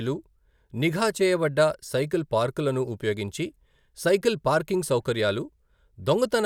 నిఘా చెయ్యబడ్డ సైకిల్ పార్కులను ఉపయోగించి సైకిల్ పార్కింగ్ సౌకర్యాలు దొంగతనాన్ని